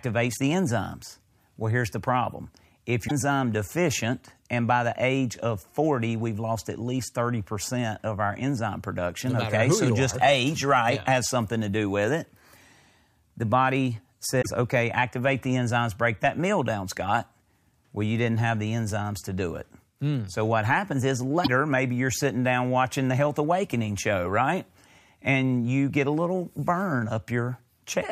activates the enzymes. Well, here's the problem. If enzyme deficient, and by the age of 40, we've lost at least 30% of our enzyme production. No okay, so just are. age, right, yeah. has something to do with it. The body says, okay, activate the enzymes, break that meal down, Scott. Well, you didn't have the enzymes to do it. Mm. So what happens is later, maybe you're sitting down watching the Health Awakening show, right? And you get a little burn up your chest,